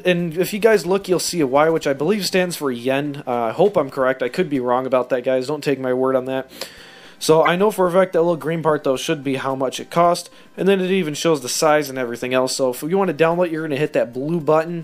and if you guys look, you'll see a Y, which I believe stands for yen. Uh, I hope I'm correct. I could be wrong about that, guys. Don't take my word on that. So I know for a fact that little green part though should be how much it cost, and then it even shows the size and everything else. So if you want to download, you're going to hit that blue button